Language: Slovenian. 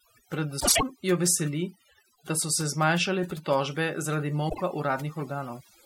Predvsem jo veseli, da so se zmanjšale pritožbe zaradi molka uradnih organov.